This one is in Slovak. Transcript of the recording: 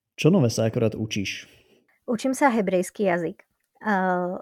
Čo nové sa akorát učíš? Učím sa hebrejský jazyk,